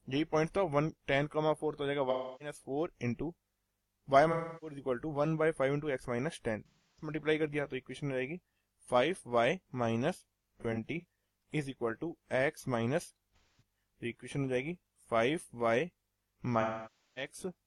यही पॉइंट था one ten comma four तो, तो जाएगा four into Y equal to one by five into x minus ten multiply कर दिया तो इक्वेशन हो जाएगी five y minus twenty is equal to x minus तो इक्वेशन हो जाएगी फाइव वाई एक्स